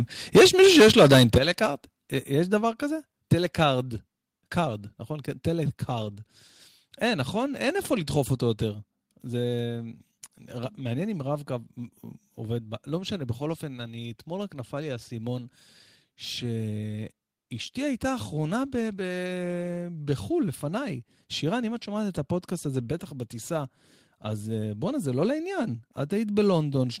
יש מישהו שיש לו עדיין טלקארט? אה, יש דבר כזה? טלקארד. קארד, נכון? כן, טלקארד. אין, אה, נכון? אין איפה לדחוף אותו יותר. זה... ר... מעניין אם רב-קו עובד, ב... לא משנה, בכל אופן, אני, אתמול רק נפל לי האסימון שאשתי הייתה האחרונה ב... ב... בחו"ל, לפניי. שירן, אם את שומעת את הפודקאסט הזה, בטח בטיסה, אז אה, בואנה, זה לא לעניין. את היית בלונדון,